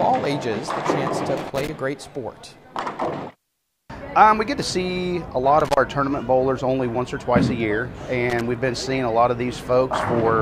all ages the chance to play a great sport. Um, we get to see a lot of our tournament bowlers only once or twice a year, and we've been seeing a lot of these folks for